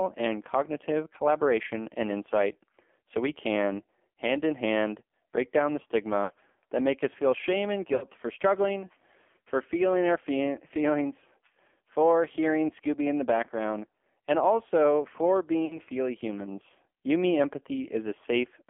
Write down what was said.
and cognitive collaboration and insight so we can, hand in hand, break down the stigma that make us feel shame and guilt for struggling, for feeling our fe- feelings, for hearing Scooby in the background, and also for being feely humans. You, Me, Empathy is a safe,